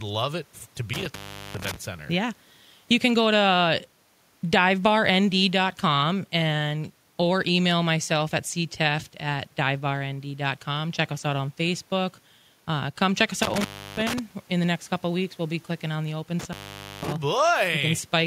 love it to be Center. Yeah. You can go to divebarnd.com and or email myself at cteft at divebarnd.com. Check us out on Facebook. Uh, come check us In the next couple weeks, we'll be clicking on the open oh boy, you can spike